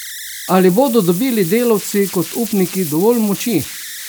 Ali bodo dobili delavci kot upniki dovolj moči?